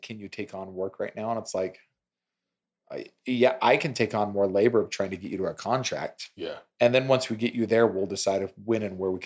"Can you take on work right now?" And it's like, I, yeah, I can take on more labor of trying to get you to our contract. Yeah, and then once we get you there, we'll decide if when and where we